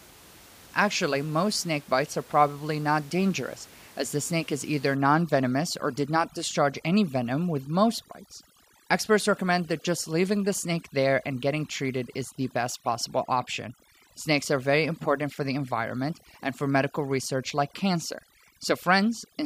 Actually, most snake bites are probably not dangerous, as the snake is either non venomous or did not discharge any venom with most bites. Experts recommend that just leaving the snake there and getting treated is the best possible option. Snakes are very important for the environment and for medical research like cancer. So, friends,